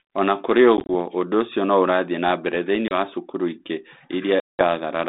O na kũrĩ ũguo, ũndũ ũcio no ũrathiĩ na mbere thĩinĩ wa cukuru ingĩ iria iragarara